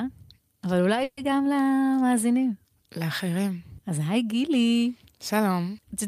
אבל אולי גם למאזינים. לאחרים. אז היי גילי. שלום. את